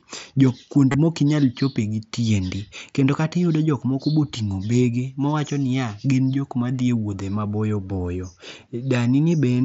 Kuma ok inyal chope gi tiendi kendo kata iyudo ka jok moko be oting'o bege gin jok madhi e wudhe maboyo boyo. Dani ni bende